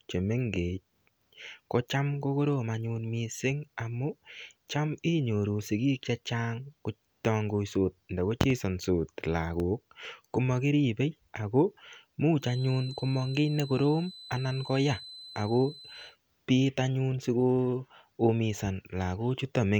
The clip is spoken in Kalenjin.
che mengechen ko cham ko korom anyun mising amu cham inyoru sigik che chang kotangoisot anda kochensansot lagok komakirib ko much anyun komong kiy ne korom anan ko ya ago piitanyun sigoumisan lagochuto